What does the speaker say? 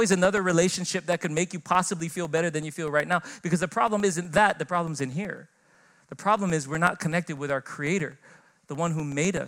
another relationship that could make you possibly feel better than you feel right now. Because the problem isn't that, the problem's in here. The problem is we're not connected with our Creator, the one who made